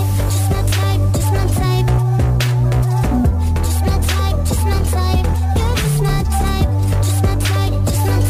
just my type, just my type. Just my type, just my type. You're just my type, just my type, just my